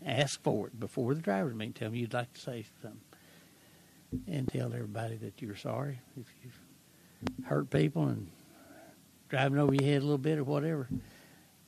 ask for it before the driver's meet. tell me you'd like to say something. And tell everybody that you're sorry if you've hurt people and driving over your head a little bit or whatever.